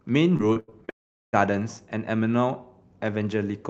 Mayne Road Gardens and Emmanuel Evangelical